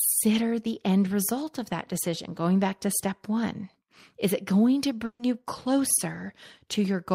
Consider the end result of that decision, going back to step one. Is it going to bring you closer to your